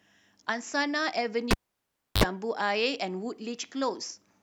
Angsana Avenue Jambu Ayer and Woodleigh Close